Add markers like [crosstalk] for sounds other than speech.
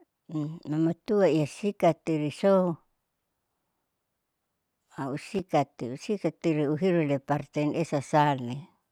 [hesitation] namatua iya siakti riso, ausiakti usikati reuhiru roi parten esa sane